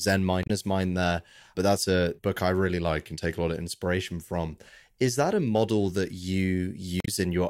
Zen Mind, Beginner's Mind there, but that's a book I really like and take a lot of inspiration from. Is that a model that you use in your